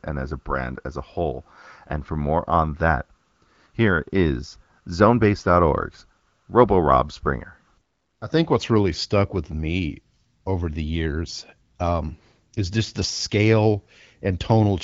and as a brand as a whole. And for more on that, here is zonebase.org's Robo Rob Springer. I think what's really stuck with me over the years um, is just the scale and tonal